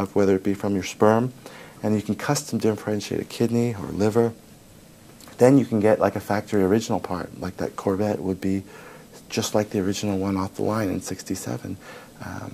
whether it be from your sperm, and you can custom differentiate a kidney or liver. Then you can get like a factory original part, like that Corvette would be just like the original one off the line in 67. Um,